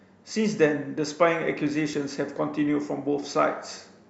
since then the spying accusations have continued from both sides